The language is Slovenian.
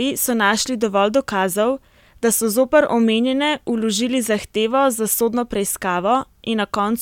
so našli dovolj dokazov, da so zoper omenjene vložili zahtevo za sodno preiskavo in na koncu